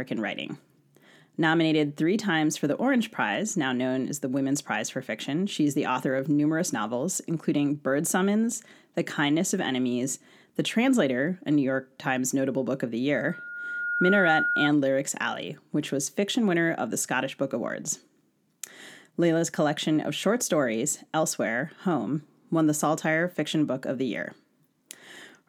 Writing. Nominated three times for the Orange Prize, now known as the Women's Prize for Fiction, she's the author of numerous novels, including Bird Summons, The Kindness of Enemies, The Translator, a New York Times Notable Book of the Year, Minaret, and Lyrics Alley, which was fiction winner of the Scottish Book Awards. Leila's collection of short stories, Elsewhere, Home, won the Saltire Fiction Book of the Year.